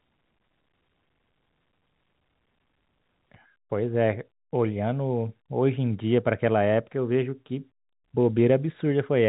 Pois é, olhando hoje em dia para aquela época, eu vejo que bobeira absurda foi